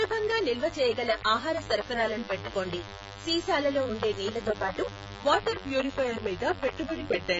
సులభంగా నిల్వ చేయగల ఆహార సరఫరాలను పెట్టుకోండి, సీసాలలో ఉండే నీళ్ళతో పాటు వాటర్ ప్యూరిఫైయర్ మీద పెట్టుబడి పెట్టండి.